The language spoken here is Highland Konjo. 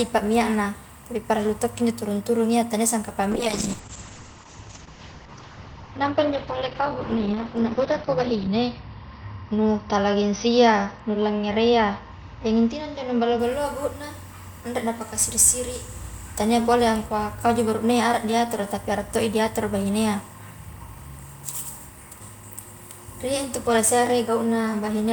pammia na tapi parallu tokki injo turung-turung iya tania sangka pamia ji, nampa injo pole kau burunea punna bojako bahine n tala gensia, nu langereyya, yang intina injo nu ballo-balloa buhuna nre napakassiri-siri, tania pole angkua kauji burune ara di atoro tapi arra toi diatoro bainea, rie ntu pole serre gauna bahinea